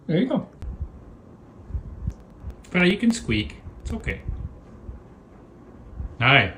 There you go. But you can squeak. It's okay. Hi,